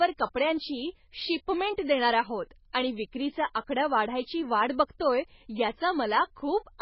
कपड्यांची शिपमेंट देणार आहोत आणि विक्रीचा आकडा वाढायची वाट बघतोय याचा मला खूप